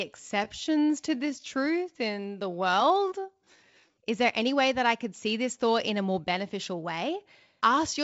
exceptions to this truth in the world? Is there any way that I could see this thought in a more beneficial way? Ask